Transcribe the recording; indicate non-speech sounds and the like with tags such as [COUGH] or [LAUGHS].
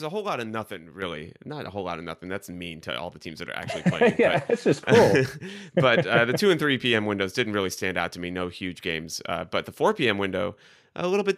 a whole lot of nothing, really. Not a whole lot of nothing. That's mean to all the teams that are actually [LAUGHS] playing. yeah, but, it's just cool. [LAUGHS] but uh, the 2 and 3 p.m. windows didn't really stand out to me. No huge games. Uh, but the 4 p.m. window a little bit